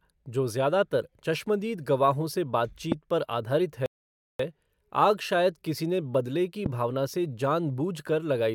जो ज़्यादा तर चश्मदीद गवाहों से बातचीत पर आधारित है, आग शायद किसी ने बदले की भावना से जान बूझकर लगाई